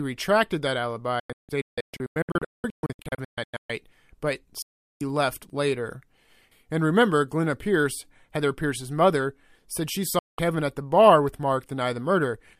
retracted that alibi and stated that she remembered arguing with Kevin that night, but said he left later. And remember, Glenna Pierce, Heather Pierce's mother, said she saw Kevin at the bar with Mark the night of the murder.